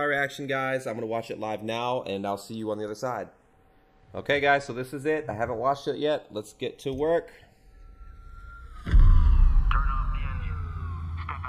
reaction, guys. I'm gonna watch it live now, and I'll see you on the other side. Okay, guys. So this is it. I haven't watched it yet. Let's get to work.